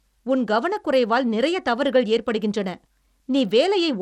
உன் கவனக்குறைவால் நிறைய தவறுகள் ஏற்படுகின்றன. நீ வேலையை